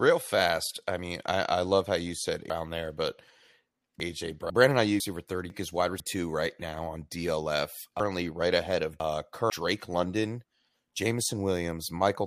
Real fast. I mean, I, I love how you said AJ Brown there, but Brandon Aiyuk is wide receiver 32 right now on DLF, uh, currently right ahead of Drake London, Jameson Williams, Michael